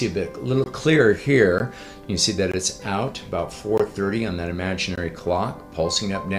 a bit, a little clearer here. You see that it's out about 4.30 on that imaginary clock, pulsing up